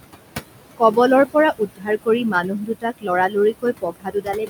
কবলৰ পৰা উদ্ধাৰ কৰি মানুহ দুটাক লৰালৰিকৈ পঘা দুডালে বান্ধি